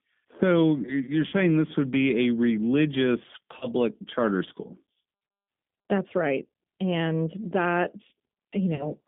So you're saying this would be a religious public charter school? That's right. And that, you know,